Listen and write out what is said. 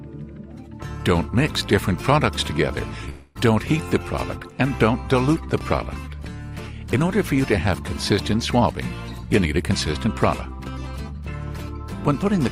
Don't mix different products together, don't heat the product, and don't dilute the product. In order for you to have consistent swabbing, you need a consistent product. When putting the